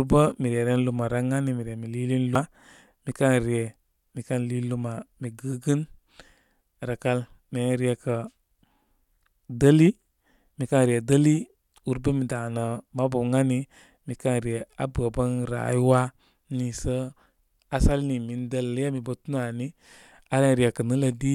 Urbə mi reren luma rə ən ani mi lulun Mi kən re mikən luluna, mi gigin rəkal mi ren ikə leli. Mi kən re deli urbə mi danə mabu ən ani. Mi kən re aa bəbən rayuwa nisə asali nii min dəl iyə mi bətunu ani. Aren rekə nɨl lə di.